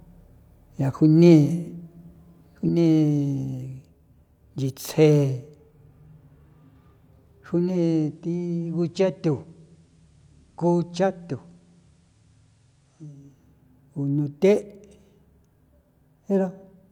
ra june ne nchitsjee rune thi nguchathu kuchathu unuthe' ra.